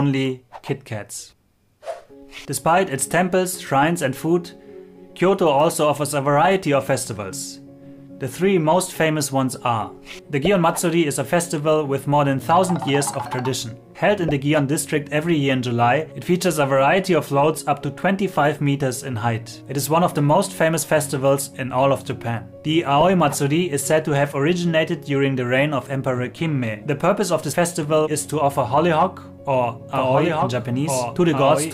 only Kit Kats. Despite its temples, shrines, and food, Kyoto also offers a variety of festivals, the three most famous ones are The Gion Matsuri is a festival with more than 1000 years of tradition. Held in the Gion district every year in July, it features a variety of floats up to 25 meters in height. It is one of the most famous festivals in all of Japan. The Aoi Matsuri is said to have originated during the reign of Emperor Kinmei. The purpose of this festival is to offer hollyhock, or aoi in Japanese, to the gods to